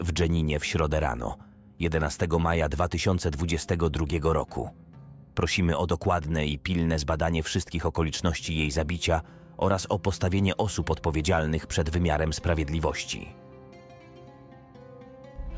w Dżeninie w środę rano, 11 maja 2022 roku. Prosimy o dokładne i pilne zbadanie wszystkich okoliczności jej zabicia oraz o postawienie osób odpowiedzialnych przed wymiarem sprawiedliwości.